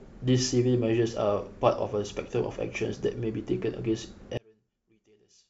these civil measures are part of a spectrum of actions that may be taken against errant retailers